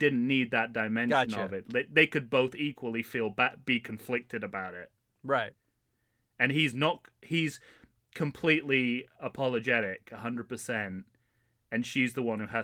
didn't need that dimension gotcha. of it. They, they could both equally feel ba- be conflicted about it. Right and he's not he's completely apologetic 100% and she's the one who has